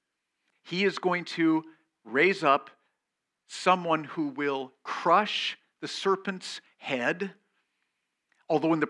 he is going to raise up someone who will crush the serpent's head. Although, in the